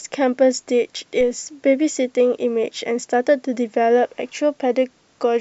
campus ditched its babysitting image and started to develop actual pedagogy